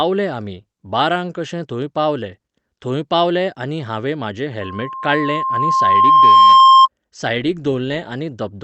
पावले आमी, बारांक कशे थोंय पावले, थोंय पावलें आनी हांवें म्हाजें हॅल्मेट काडलें आनी सायडीक दोल्लें, सायडीक दोल्लें आनी धबधबो